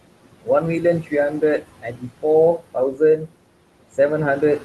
one million three hundred ninety four thousand seven hundred